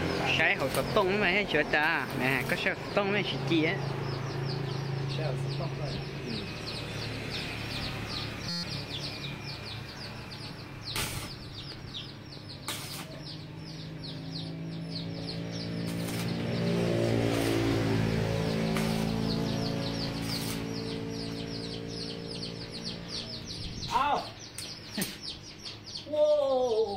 sái hồi sập tông mấy sửa ta nè có sập tông mấy sửa chi á sái hồi sập rồi